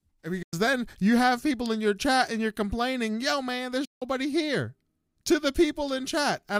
Yep. Because then you have people in your chat and you're complaining, yo, man, there's nobody here to the people in chat. And